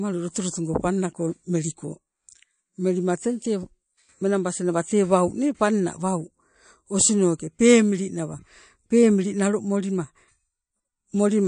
lotulotugo panna ko meliko. Melima teng tee menabas nawa tee wau nee panna wau osinoke pemili nawa pemili nalo molima, molima